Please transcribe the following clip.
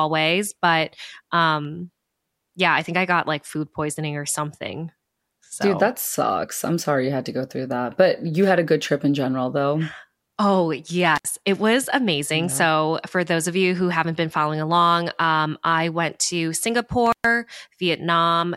always. But um, yeah, I think I got like food poisoning or something. So. Dude, that sucks. I'm sorry you had to go through that. But you had a good trip in general, though. Oh, yes. It was amazing. Yeah. So, for those of you who haven't been following along, um, I went to Singapore, Vietnam,